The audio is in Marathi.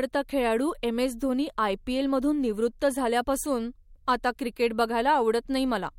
खेळाडू एम. एस. धोनी आय.पी.एल.मधून निवृत्त झाल्यापासून, आता क्रिकेट बघायला आवडत नाही मला.